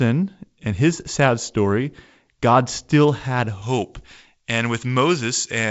and his sad story, God still had hope. And with Moses and